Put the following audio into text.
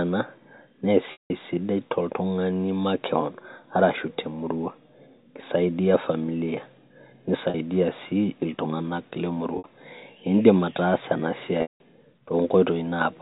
ena naa esiai sidai toltung'ani makewon arashu temurua ki saidia familia nisaidia sii iltung'anak lemurua indim ataasa ena siai tonkoitoi